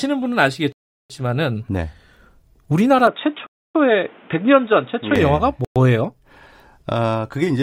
아시는 분은 아시겠지만은 네. 우리나라 최초의 100년 전 최초의 예. 영화가 뭐예요? 아 그게 이제